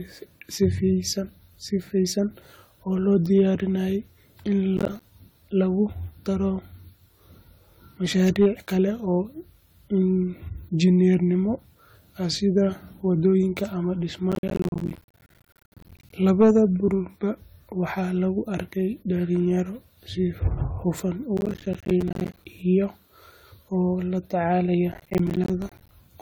sifaysan oo loo diyaarinayey in lagu daro mashaariic kale oo injineernimo ah sida waddooyin ama dhismayaal waaweyn. Labada buurba waxaa lagu arkay dhalinyaro si hufan uga shaqeynaya iyaga oo la tacaalaya cimilada